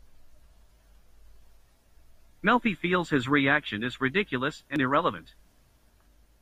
Melfi feels his reaction is ridiculous and irrelevant.